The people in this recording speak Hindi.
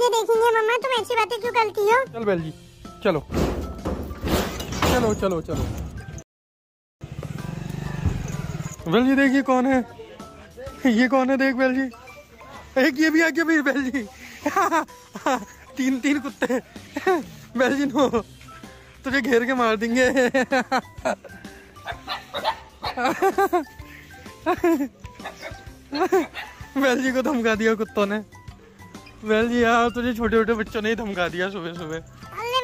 मुझे देखेंगे मम्मा तुम ऐसी बातें क्यों करती हो चल बैल जी चलो चलो चलो चलो बैल जी देखिए कौन है ये कौन है देख बैल जी एक ये भी आ गया बैल जी तीन तीन कुत्ते बैल जी नो तुझे घेर के मार देंगे बैल जी को धमका दिया कुत्तों ने बैल जी यार तुझे छोटे छोटे बच्चों ने ही धमका दिया सुबह सुबह अरे